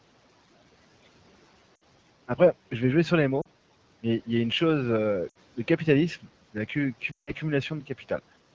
Après, je vais jouer sur les mots, mais il y a une chose, euh, le capitalisme, c'est l'accu- cu- l'accumulation de capital.